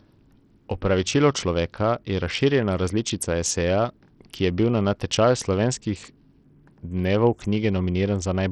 Opravičilo človeka je razširjena različica eseja, ki je bil na natečaju Slovenskih dnevov knjige nominiran za